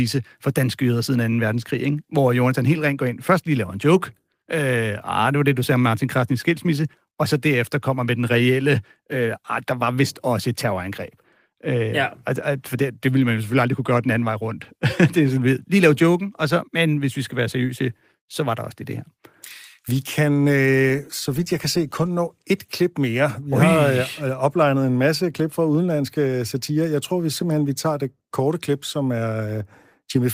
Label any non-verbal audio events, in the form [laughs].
krise for danske yder siden 2. verdenskrig, ikke? hvor Jonathan helt rent går ind, først lige laver en joke, øh, ah, det var det, du sagde om Martin Krasnings skilsmisse, og så derefter kommer med den reelle, øh, ah, der var vist også et terrorangreb. Øh, ja. at, at, for det, det ville man jo selvfølgelig aldrig kunne gøre den anden vej rundt. [laughs] det er sådan, ved. lige lave joken, og så, men hvis vi skal være seriøse, så var der også det, det her. Vi kan, øh, så vidt jeg kan se, kun nå et klip mere. Vi Ui. har øh, oplegnet en masse klip fra udenlandske satire. Jeg tror vi simpelthen, vi tager det korte klip, som er... Øh, Jimmy